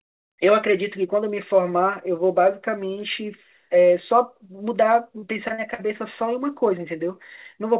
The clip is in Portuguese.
eu acredito que quando eu me formar, eu vou basicamente é, só mudar, pensar minha cabeça só em uma coisa, entendeu? Não vou